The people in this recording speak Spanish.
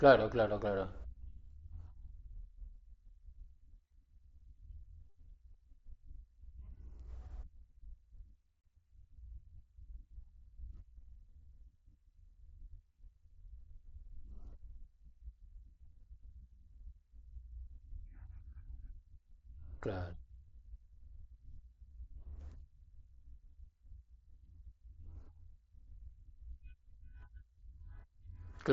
Claro, claro, claro. Claro.